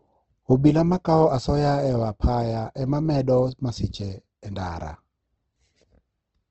Obila makao asoya e apaya e ma medo masiche e ndara